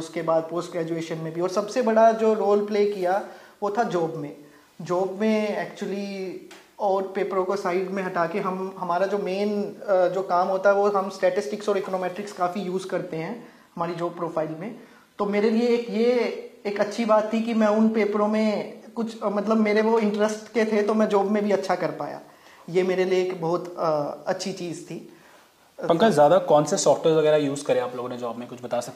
उसके बाद post graduation में भी और सबसे बड़ा जो रोल प्ले किया वो था जॉब में जॉब में एक्चुअली और पेपरों को साइड में हटा के हम हमारा जो मेन uh, जो काम होता है वो हम स्टेटिस्टिक्स और इकोनोमेट्रिक्स काफ़ी यूज़ करते हैं हमारी जॉब प्रोफाइल में तो मेरे लिए एक ये एक अच्छी बात थी कि मैं उन पेपरों में कुछ मतलब मेरे वो इंटरेस्ट के थे तो मैं जॉब में भी अच्छा कर पाया ये मेरे लिए एक बहुत अच्छी चीज़ थी पंकज ज़्यादा कौन से सॉफ्टवेयर वगैरह यूज़ करें आप लोगों ने जॉब में कुछ बता सकते